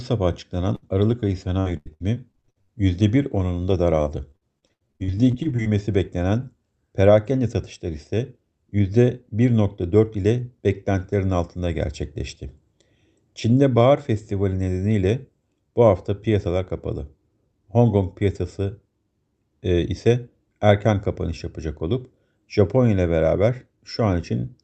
sabah açıklanan Aralık ayı sanayi üretimi %1 oranında daraldı. %2 büyümesi beklenen perakende satışlar ise %1.4 ile beklentilerin altında gerçekleşti. Çin'de bahar festivali nedeniyle bu hafta piyasalar kapalı. Hong Kong piyasası e, ise erken kapanış yapacak olup Japonya ile beraber şu an için